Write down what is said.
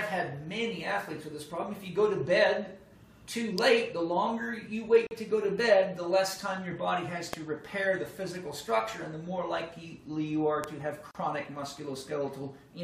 had many athletes with this problem, if you go to bed too late, the longer you wait to go to bed, the less time your body has to repair the physical structure and the more likely you are to have chronic musculoskeletal